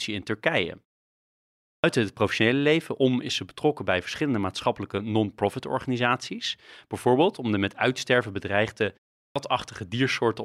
in Turkije. Buiten het professionele leven om is ze betrokken bij verschillende maatschappelijke non-profit organisaties. Bijvoorbeeld om de met uitsterven bedreigde katachtige diersoorten